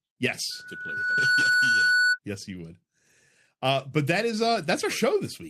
Yes. To play with that. yes, you would. Yes, you would. Uh, but that is uh, that's our show this week.